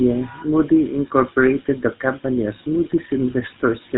year, Moody incorporated the company as Moody's Investors